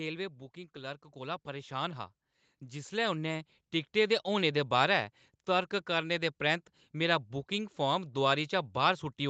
railway booking clerk कोला परेशान हा जिसलै उʼन्नै टिकटें दे होने दे बारै तर्क करने दे परैंत्त मेरा बुकिंग फार्म दोआरी चा बाह्‌र सु'ट्टी